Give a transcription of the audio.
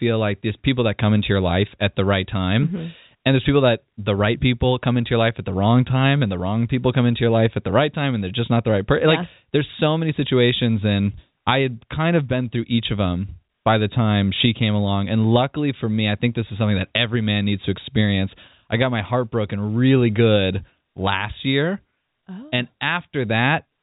feel like there's people that come into your life at the right time. Mm-hmm. And there's people that the right people come into your life at the wrong time, and the wrong people come into your life at the right time, and they're just not the right person. Yeah. Like, there's so many situations, and I had kind of been through each of them by the time she came along. And luckily for me, I think this is something that every man needs to experience. I got my heart broken really good last year. Oh. And after that,